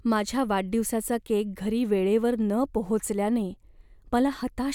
माझ्या वाढदिवसाचा केक घरी वेळेवर न पोहोचल्याने मला हताश